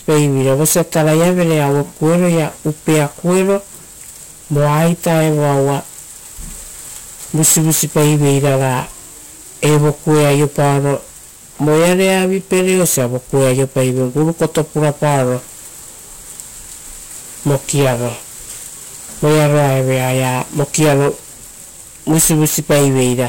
vusipaiveira, vosa tarai avere aue kueroia upea kuero, voaita evoa uva vusivusipaiveira ra evo kue aiopaoro voeare avipere asia vokue aiopaive gurukoto purapaoro vokiaro. Uva voearoa evoa oea vokiaro vusivusipaiveira.